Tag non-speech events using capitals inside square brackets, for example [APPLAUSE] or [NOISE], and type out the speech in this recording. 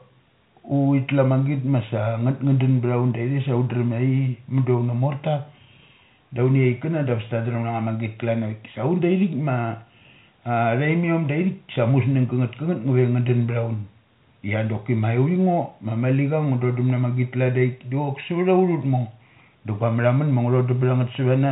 uthi tluamagit masa ngethnga danbtha undaithik sa undrem ia i mudu aunamorta da aunichaik kana da bes ta drem na magit kalan avik. Sa undaithi kma [HESITATION] athhaim iom dai thik sa amusng kang kangeth ngave ve nga dun btha un. Ia doki ma chi vi ngo ma malicha ngo dodum na ma git klan ithik dochock sautha urth umor. Do gua mathamun ma ngo thodum thangeth sa vanas